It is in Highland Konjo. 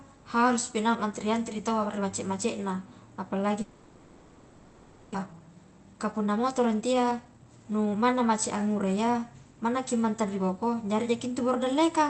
haruspi naung antri-antri taua ri macet-macetna apalagi ka punna motoro ntu iya nu manna macet angura iya mannaki mantang ri boko jari jaki intu ri dallekang.